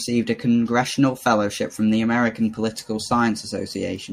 received a Congressional Fellowship from the American Political Science Association.